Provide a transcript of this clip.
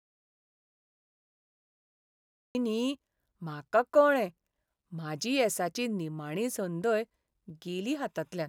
न्ही, म्हाका कळ्ळें, म्हाजी येसाची निमाणी संदय गेली हातांतल्यान.